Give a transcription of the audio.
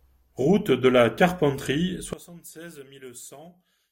Route de la Carpenterie, soixante-seize mille cent